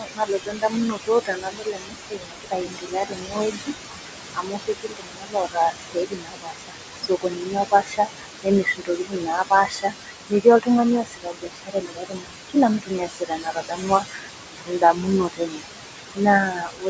nalotu idamunoto tenadol ena siai nagira aa Endelea teneweji amu keeti iltung'ana loota isiatin naapasha isokonini opasha nemir intokitin napaasha meeti oltung'ani oosita. biashara elikai tung'ani Kula mtu neesita enatadamua edamunoto enye. Naa ore